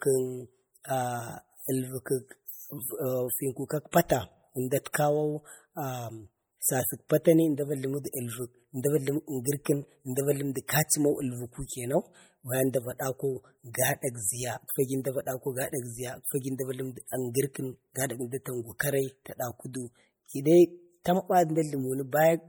vaya kak pata əmda ətkawo sasək patanani əmda va jləmədən, əmda va jləmədək əngərkən, əmda va jləmədu kachimo, wato əngərku kenan, əmda va dawhau gadak ʒiya, fe bewbe əmda va dawhau gadak ʒiya ʒngərkən gada əmda tangu karai ta dhudu. tamba əndi va jləmini ba